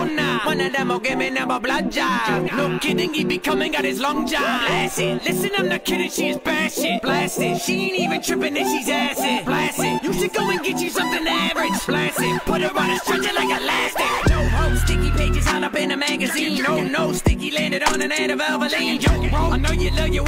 nah, one of them will give me number blood job. No kidding, he be coming out his long job. Blast it, listen, I'm not kidding, she is bad shit. Blast it, she ain't even tripping and she's acid. Blast it, you should go and get you something average. Blast it, put her on a stretcher like elastic. No ho, sticky pages hung up in a magazine. No, no, sticky landed on an ad of Valvoline. Yo, I know you love your